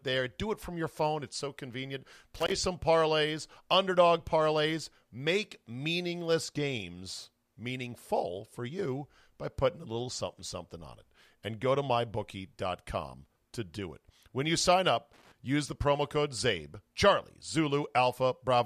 there. Do it from your phone. It's so convenient. Play some parlays, underdog parlays. Make meaningless games meaningful for you by putting a little something something on it. And go to mybookie.com to do it. When you sign up, use the promo code CZABE, Charlie, Zulu, Alpha, Bravo,